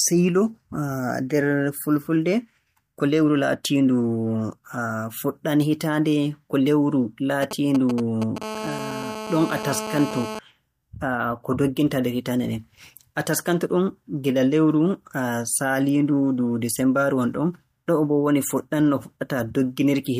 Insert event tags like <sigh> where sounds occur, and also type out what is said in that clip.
Siilo nder Fulfulde ko lewru laatiindu <hesitation> fuɗɗam hitaande. Ko lewru laatiindu <hesitation> ɗon a taskantoo <hesitation> ko ndoggintaa nder hitaande nden. A taskanto-ɗum gila lewru <hesitation> saaliindu ndu Disammbaaru wonɗon. Ɗo'o boo woni fuɗɗam no fuɗɗata dogginirki